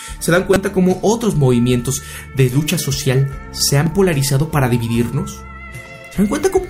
¿Se dan cuenta cómo otros movimientos de lucha social se han polarizado para dividirnos? ¿Se dan cuenta cómo